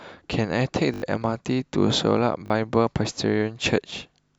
can I take the M R T to Shalom Bible Presbyterian Church